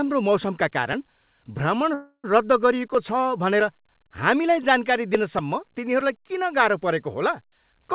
मौसमका कारण भ्रमण रद्द गरिएको छ भनेर हामीलाई जानकारी दिनसम्म तिनीहरूलाई किन गाह्रो परेको होला।